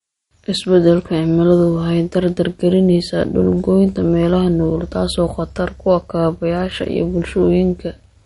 Isbeddelka cimiladu waxay dardar gelinaysaa dhul goynta meelaha nugul, taasoo khatar ku ah kaabayaasha iyo bulshooyinka.